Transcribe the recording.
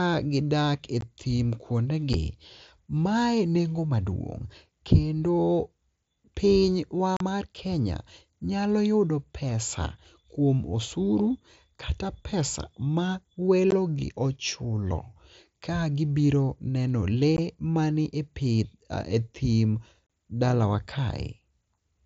gidak e thim kwondegi, mae nengo maduong' kendo pinywa mar Kenya nyalo yudo pesa kuom osuru kata pesa ma welogi ochulo ka gibiro neno lee manie thim dalawa kaw.